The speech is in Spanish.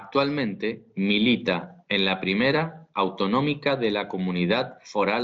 Actualmente milita en la Primera Autonómica de la Comunidad Foral